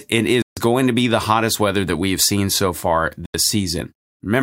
it is going to be the hottest weather that we have seen so far this season. Remember,